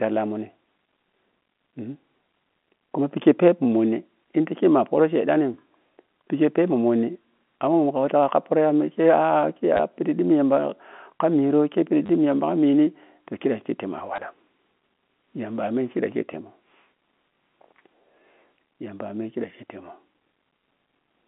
tiatallamun uh kuma bhike phep mu mhonni tike mo a phoro setan bhibe phep mu mhonni amma ka wutso mu ka khappiriyamu kyea kye aa bhiɗi ɗhinmi yamba kamiro a a te ɓhiɗ ɗhinmi yamba ka mini toh jire ke temu a walla yamba ka mini toh kire kei yamba a mengi kidam ketemun